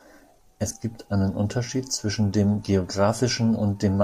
Es gibt einen Unterschied zwischen dem geografischen und dem